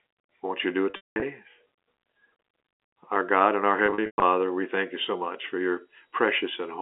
Won't you do it today? Our God and our Heavenly Father, we thank you so much for your precious and